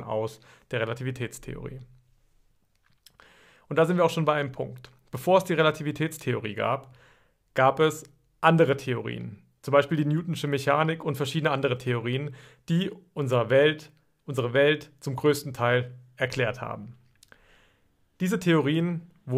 aus der Relativitätstheorie. Und da sind wir auch schon bei einem Punkt. Bevor es die Relativitätstheorie gab, gab es andere Theorien, zum Beispiel die Newtonsche Mechanik und verschiedene andere Theorien, die unsere Welt, unsere Welt zum größten Teil erklärt haben. Diese Theorien